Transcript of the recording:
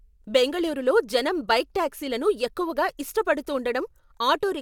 బెంగళూరులో జనం బైక్ టాక్సీలను ఎక్కువగా ఇష్టపడుతూండడం ఆటో